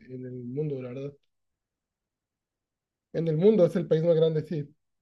en el mundo, la verdad. En el mundo es el país más grande, sí.